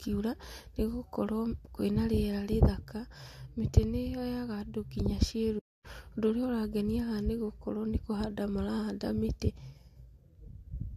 gũkiura, nĩ gũkorwo kwĩna rĩera rĩthaka. Mĩtĩ nĩ ĩheaga andũ nginya ciĩruru. Ũndũ ũrĩa ũrangenia haha nĩ gũkorwo nĩ kũhanda marahanda mĩtĩ.